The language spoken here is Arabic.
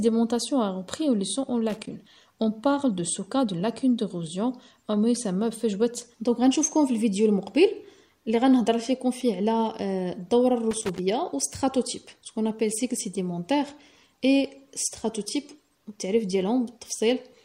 sédimentation a repris les leçons en lacune on parle de ce cas de lacune d'érosion اما يسمى فجوه دونك غنشوفكم في الفيديو المقبل اللي غنهضر فيكم فيه على الدوره الرسوبيه وستراتوتيب سكون ابل سيكل سيديمونتير اي ستراتوتيب والتعريف ديالهم بالتفصيل